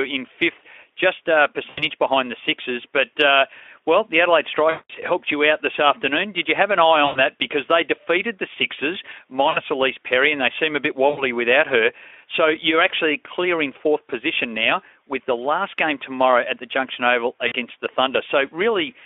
in fifth, just a percentage behind the Sixes. but, uh, well, the Adelaide Strikers helped you out this afternoon. Did you have an eye on that? Because they defeated the Sixes minus Ellyse Perry, and they seem a bit wobbly without her. So you're actually clear in fourth position now with the last game tomorrow at the Junction Oval against the Thunder. So, really,